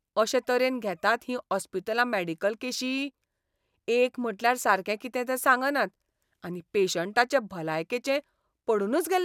अशे तरेन घेतात हीं ऑस्पितालां मॅडिकल केशी? एक म्हटल्यार सारकें कितें तें सांगनात, आनी पेशंटाचे भलायकेचें पडूनच गेल्लें